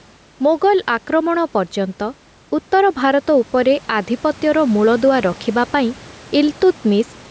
ମୋଗଲ୍ ଆକ୍ରମଣ ପର୍ଯ୍ୟନ୍ତ, ଉତ୍ତର ଭାରତ ଉପରେ ଆଧିପତ୍ୟର ମୂଳଦୁଆ ରଖିବାପାଇଁ ଇଲତୁତମିଶ୍‌